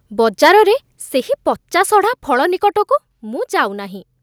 ବଜାରରେ ସେହି ପଚାସଢ଼ା ଫଳ ନିକଟକୁ ମୁଁ ଯାଉନାହିଁ।